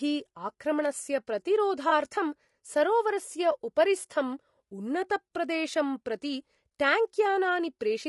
आक्रमणस्य प्रतिरोधार्थं सरोवरस्य उपरिस्थम् उन्नतप्रदेशं प्रति ट्याङ्क्यानानि